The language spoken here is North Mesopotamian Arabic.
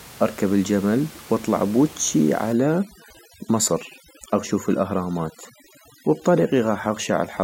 اركب الجمل واطلع بوجي على مصر اشوف الاهرامات ، وبطريقي غاح اغشع